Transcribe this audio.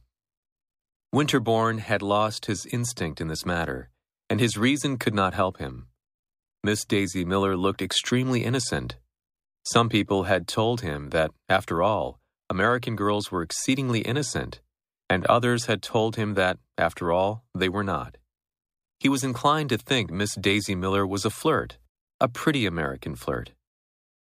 Winterbourne had lost his instinct in this matter, and his reason could not help him. Miss Daisy Miller looked extremely innocent. Some people had told him that, after all, American girls were exceedingly innocent, and others had told him that, after all, they were not. He was inclined to think Miss Daisy Miller was a flirt, a pretty American flirt.